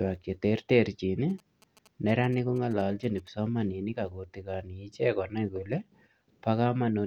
wak cheterterjin ii neranik kongololjin kipsomaninik ak kotigonik ichek konai kole bokomonut